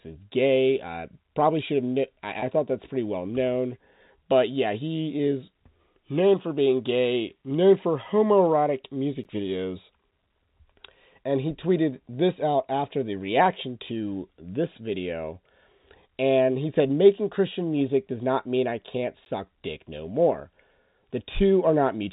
is gay. I probably should have. Kn- I, I thought that's pretty well known, but yeah, he is known for being gay, known for homoerotic music videos. And he tweeted this out after the reaction to this video and he said, Making Christian music does not mean I can't suck dick no more. The two are not